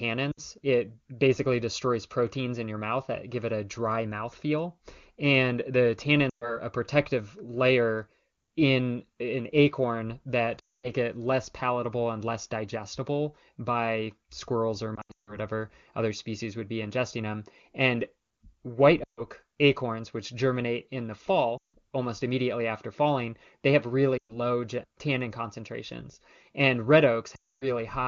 tannins it basically destroys proteins in your mouth that give it a dry mouth feel and the tannins a protective layer in an acorn that make it less palatable and less digestible by squirrels or mice or whatever other species would be ingesting them. And white oak acorns, which germinate in the fall, almost immediately after falling, they have really low tannin concentrations. And red oaks really high